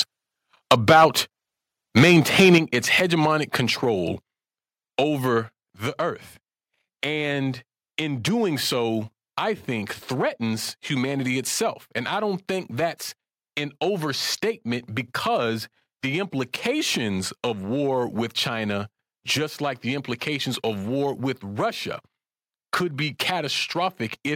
about maintaining its hegemonic control over the earth. And in doing so, I think threatens humanity itself. And I don't think that's an overstatement because the implications of war with China, just like the implications of war with Russia, could be catastrophic if